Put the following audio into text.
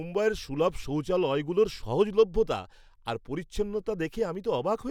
মুম্বাইয়ের সুলভ শৌচালয়গুলোর সহজলভ্যতা আর পরিচ্ছন্নতা দেখে আমি তো অবাক